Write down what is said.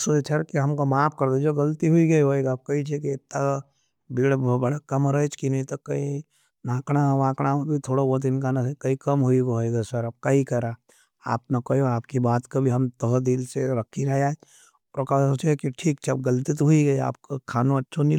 आपका स्वाग कार्वीर,